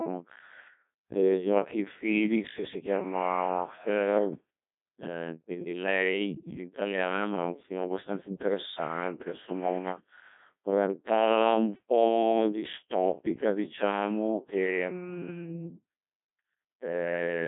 con eh, Joaquin Phoenix che si chiama Her, eh, quindi lei in italiano, è un film abbastanza interessante, insomma una realtà un po' distopica, diciamo, che mh, ehm,